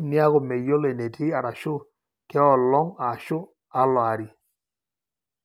niaku meyiolo enetii arashu kaolong ashu alo-ari.